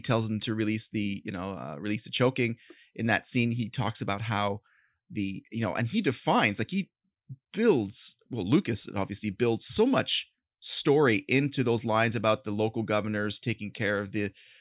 tells him to release the you know uh, release the choking in that scene, he talks about how the you know, and he defines like he builds well, Lucas obviously builds so much story into those lines about the local governors taking care of the